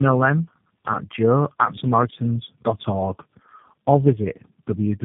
Email them at jo at samaritans.org or visit